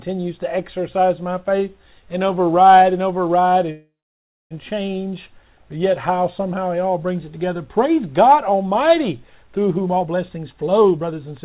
continues to exercise my faith and override and override and change yet how somehow he all brings it together. Praise God Almighty, through whom all blessings flow, brothers and